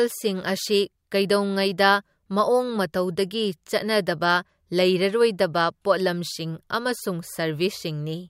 ꯑꯁꯤ ꯀꯩꯗꯧꯉꯩꯗ ꯃꯑꯣꯡ ꯃꯇꯧꯗꯒꯤ ꯆꯠꯅꯗꯕ ꯂꯩꯔꯔꯣꯏꯗꯕ ꯄꯣꯠꯂꯝꯁꯤꯡ ꯑꯃꯁꯨꯡ ꯁꯔꯕꯤꯁꯁꯤꯡꯅꯤ꯫